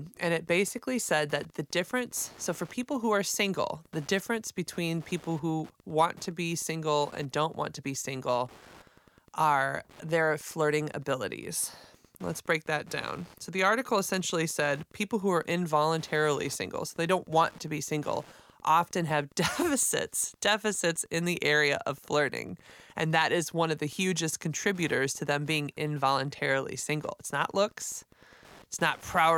and it basically said that the difference. So for people who are single, the difference between people who want to be single and don't want to be single are their flirting abilities. Let's break that down. So the article essentially said people who are involuntarily single, so they don't want to be single, often have deficits, deficits in the area of flirting. And that is one of the hugest contributors to them being involuntarily single. It's not looks, it's not prowess